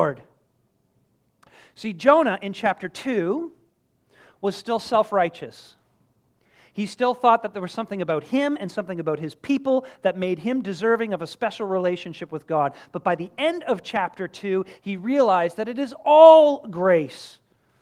See, Jonah in chapter 2 was still self righteous. He still thought that there was something about him and something about his people that made him deserving of a special relationship with God. But by the end of chapter 2, he realized that it is all grace